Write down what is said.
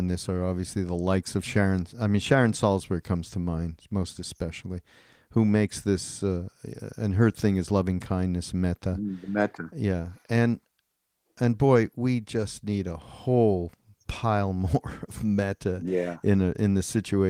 this are obviously the likes of Sharon. I mean, Sharon Salzberg comes to mind most especially, who makes this, uh, and her thing is loving kindness, metta, Mm, Yeah, and and boy, we just need a whole pile more of metta yeah. in a, in the situation